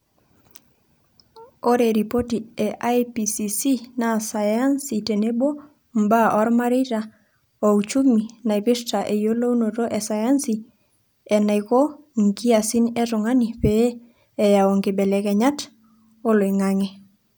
Ore ripoti e IPCC naa sayansi tenebo mbaa oolmareita o uchumi naipirta eyiolounoto e sayansi enaiko nkiasin e tungani pee eyau nkibelekenyat oloingange.